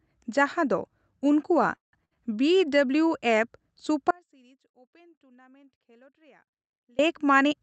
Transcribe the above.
ᱡᱟᱦᱟᱸ ᱫᱚ ᱩᱱᱠᱩᱣᱟᱜ ᱵᱤ ᱰᱚᱵᱽᱞᱤᱣ ᱮᱯ ᱥᱩᱯᱟᱨ ᱞᱮᱠᱢᱟᱱᱼᱮ